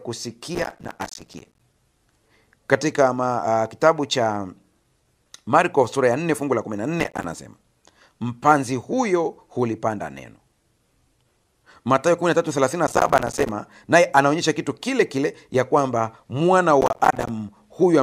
kusikia na asikie. Katika ma, uh, kitabu cha Marko sura ya 4 fungu la 14 anasema mpanzi huyo hulipanda neno matayo 13:37 anasema, naye anaonyesha kitu kile kile ya kwamba mwana wa Adamu huyu